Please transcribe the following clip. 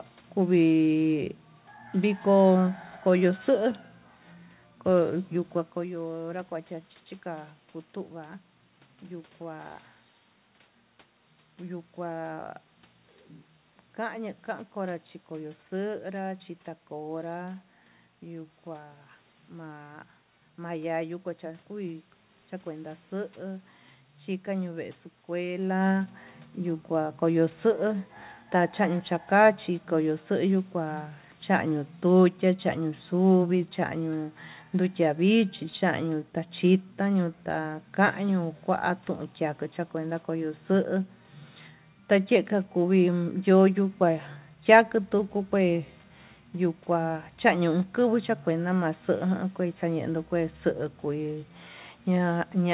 kuvi viko koyo xuu koyo kuakuyo kuayo kuachachí chika kutuá yuu kua yuu kuá kaña kankonra chikoyo xuu honra chitakonrá, yuu kua ma'a mayayu kucha kuii chakonya xu'u chika xakuenta kué la'a kueya kuyuxuu tachan chakachí koyo xeyuu kuá chañio tukia chañio chuvii, chañio nduchia vichi chañió tachita yuka añuu kuatun yaka kuenta koyo xuu tayeka kuvii yo'o yuu kue yako yuku kué, yuu kua chañion chuvuu chakuenta maxuu chakuenta maixukui ña'a